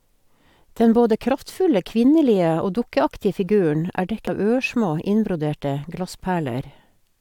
Den både kraftfulle, kvinnelige og dukkeaktige figuren er dekket av ørsmå, innbroderte glassperler.